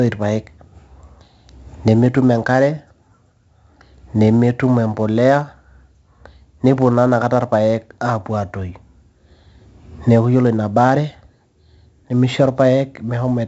,nemetum enkare, nemetum embolea, nepuo naa inakata irpaek apuo aatoyu, neeku ore ina baare nimisho irpaek meshomoto